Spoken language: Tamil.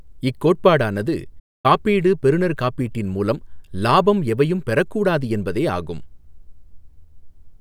இக்கோட்பாடானது காப்பீடு பெறுநர் காப்பீட்டின் மூலம் லாபம் எவையும் பெறக்கூடாது என்பதே ஆகும்.